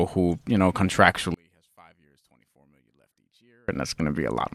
who you know contractually has five years, twenty four million left each year, and that's going to be a lot of